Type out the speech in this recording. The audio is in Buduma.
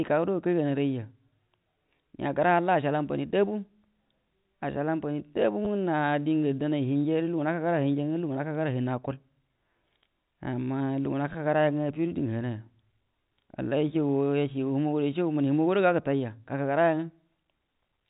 yəka guəro akay gunarayya ngaə kəra hall acəal anfani dabu, ancəl anfani dabu ngə, na dənay hienja, ngwə lugun gə naka kura hienga ngərə lugun naka kəra hien akual lugun naka kəraya diengə hiennaya, yacie humu agu gəro yacie gəga gətayya,